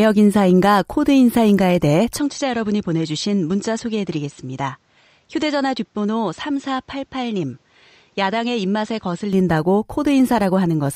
개혁 인사인가, 코드 인사인가에 대해 청취자 여러분이 보내주신 문자 소개해드리겠습니다. 휴대전화 뒷번호 3488님. 야당의 입맛에 거슬린다고 코드 인사라고 하는